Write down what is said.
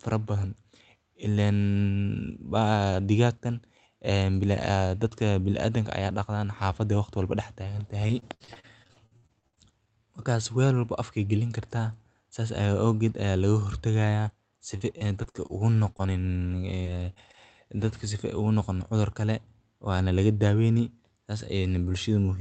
fara badan. Ileen digaagtan dadka bini'aadamka ah ayey dhex joogtaa, xafadana waqti walba way dhex socotaa. Markaas weel walba afka ayey gelin kartaa. Saas darteed ayaa looga hortagayaa si aysan dadka ugu noqonin cudur kale. Waana laga daweynayaa, sidaas darteedna waxay muhiim